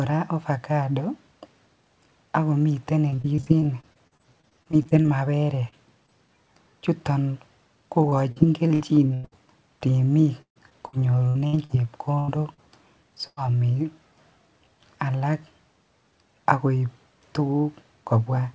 kora avocado akomiten indisinik, miten maberek, chuton kokochin kelchin temiik konyorunen chepkondok sikomiin alaak akoib tukuk kobwa